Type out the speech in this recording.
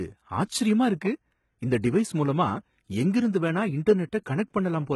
ஆச்சரியமா இருக்கு! இந்த டிவைஸ் மூலமா எங்கிருந்து வேணா இன்டர்நெட்ட கனெக்ட் பண்ணலாம்